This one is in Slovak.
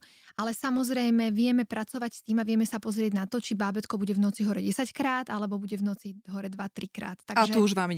ale samozrejme vieme pracovať s tým a vieme sa pozrieť na to, či bábetko bude v noci hore 10 krát, alebo bude v noci hore 2-3 krát. Takže... A tu už vám